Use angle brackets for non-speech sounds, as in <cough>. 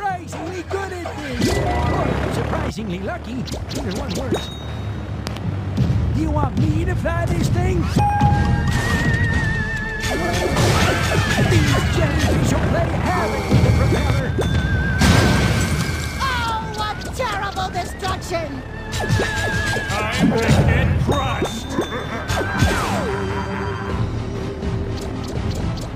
surprisingly good at this. surprisingly lucky. Either one works. You want me to fly this thing? These jellyfish will play havoc with the propeller. Oh, what terrible destruction! Time to get crushed! <laughs>